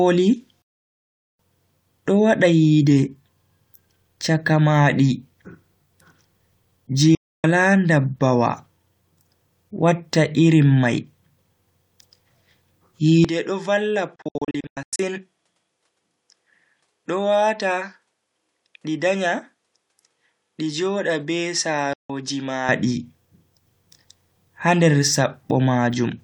Pooli do wada yiide chaka ma di je wala ndabbawa watta irin mai. Yide do valla pooli masin do wata di danya di joda be saaro ji maadi ha nder sabbo majum.